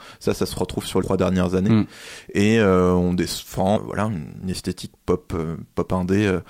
Ça, ça se retrouve sur trois dernières années. Mm. Et euh, on défend euh, voilà, une esthétique pop, euh, pop indé